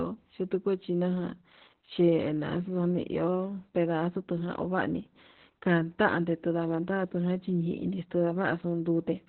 iho yetukue chinajan che'e naxu nune iho, pedaxu jan uvani kandate tundatatu jan chí minixu ndavaxu ndute